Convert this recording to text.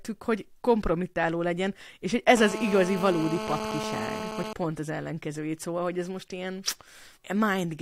hogy kompromittáló legyen, és hogy ez az igazi, valódi patkiság, hogy pont az ellenkezőjét. Szóval, hogy ez most ilyen Mind